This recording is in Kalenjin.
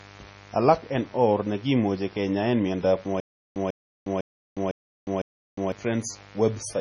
Alak en or ne gimuche kinyaen miondap Reference's Web